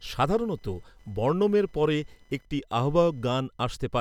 সাধারণত বর্ণমের পরে একটি আহ্বায়ক গান আসতে